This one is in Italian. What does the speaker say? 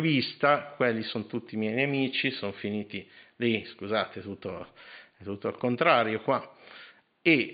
rivista, quelli sono tutti i miei nemici, sono finiti lì, scusate, tutto, è tutto al contrario qua. E